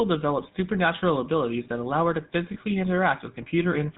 develops supernatural abilities that allow her to psychically interact with computer